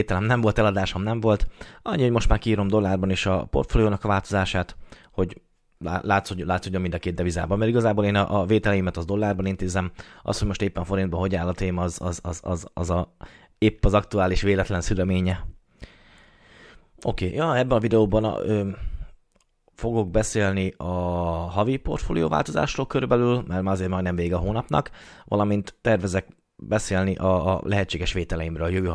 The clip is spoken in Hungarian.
vételem nem volt, eladásom nem volt. Annyi, hogy most már kiírom dollárban is a portfóliónak a változását, hogy látsz, hogy, látsz, hogy mind a két devizában, mert igazából én a, a vételeimet az dollárban intézem, az, hogy most éppen forintban hogy áll a téma, az, az, az, az, az a, épp az aktuális véletlen szüleménye. Oké, okay, ja, ebben a videóban a, ö, fogok beszélni a havi portfólió változásról körülbelül, mert már azért majdnem vége a hónapnak, valamint tervezek beszélni a, a lehetséges vételeimről, a jövő